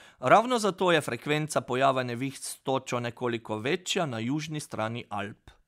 Ravno zato je frekvenca pojava neviht s točo nekoliko večja na južni strani Alp.